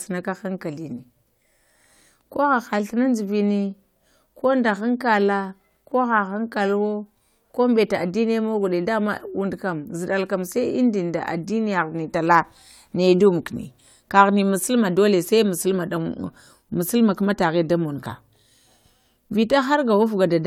səsunəkə həŋkəlini ko həhə ghluŋjuvənə, ko də həŋkə la ko hahəŋkəlowo, ko ŋbətə ado niyə mughudə, dəmə uŋdo kam, z udələ kam sa uŋduində də adənə nəyəghinə tələ niyə da wuŋkan musulmə dolə sai musulmə kumətəghə də wumkə, vita har gawufgə